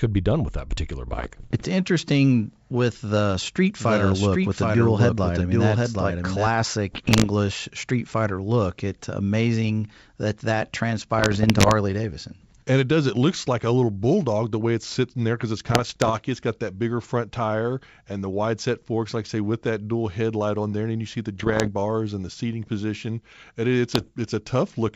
could be done with that particular bike. It's interesting with the Street Fighter look with the dual headlight. I mean, that's like classic English Street Fighter look. It's amazing that that transpires into Harley Davidson. And it does. It looks like a little bulldog the way it's sitting there because it's kind of stocky. It's got that bigger front tire and the wide set forks, like say with that dual headlight on there. And then you see the drag bars and the seating position. And it's a it's a tough looking